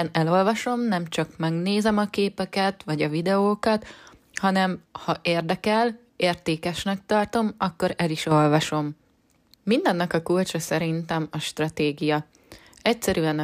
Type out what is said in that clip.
elolvasom, nem csak megnézem a képeket vagy a videókat, hanem ha érdekel, értékesnek tartom, akkor el is olvasom. Mindennek a kulcsa szerintem a stratégia. Egyszerűen